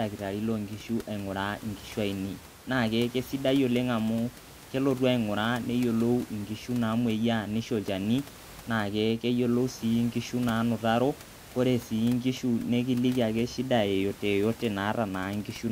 oldakitari lo nkishu aing'uraa inkishu ainei, naake kesidai amu kelotu aing'uraa neyolou nkishu namoyiaa nisho olchani naake keyolou sii nkishu naanutaro, kore sii nkishu nekiliki ake shida yeyote yeyote naata naa nkishu